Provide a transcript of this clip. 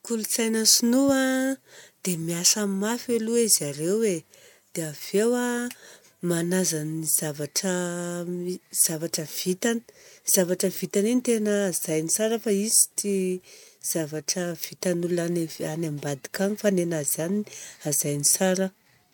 kolontsaina sinoa a miasa mafy aloha arizareo e, dia avy eo a manaja ny zavatra vitany. Zavatra vitany iny tena hajaina tsara fa izy tsy tia zavatra ambadika agny fa nenazy ihany hajainy tsara.